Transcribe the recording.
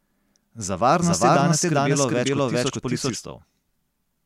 Za varnost je danes skrbelo več kot tisoč policistov.